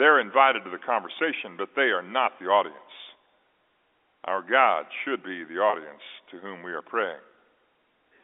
They're invited to the conversation, but they are not the audience. Our God should be the audience to whom we are praying.